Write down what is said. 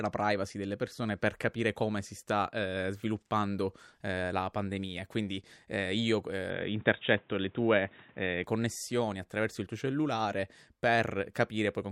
la privacy delle persone per capire come si sta eh, sviluppando eh, la pandemia. Quindi eh, io eh, intercetto le tue eh, connessioni attraverso il tuo cellulare per capire poi con